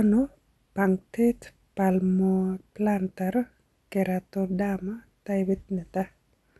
punctate palmoplantar keratoderma taipit netaa